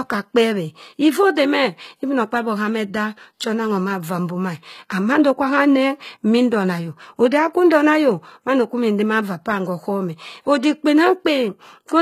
Doka kpewi eh iffa odey m eh ibinokpabi oham edaa cha onangho ma vaa mboma e. And mada kwa ham nneng imin ndona ayok. odema nwa kwin ndona ayok, mando kwi imin ntima vaa pam kho oghom e. Odik kpenamkpen kwo